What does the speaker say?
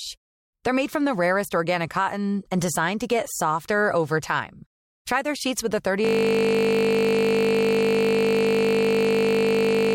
They're made from the rarest organic cotton and designed to get softer over time. Try their sheets with a 30-night